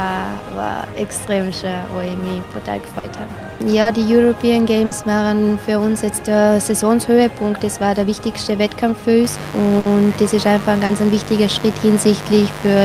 war, war extrem schön, wo ich mich total gefreut habe. Ja, die European Games waren für uns jetzt der Saisonshöhepunkt. Das war der wichtigste Wettkampf für uns und das ist einfach ein ganz ein wichtiger Schritt hinsichtlich für die